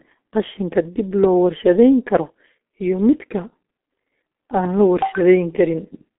qashinka dib loo warshadayn karo iyo midka aan la warshadayn karin.